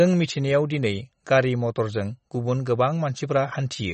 जों मिथिनायाव दिनै गारि मटरजों गुबुन गोबां मानसिफ्रा हान्थियो।